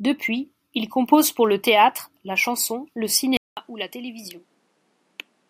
Depuis, il compose pour le théâtre, la chanson, le cinéma ou la télévision.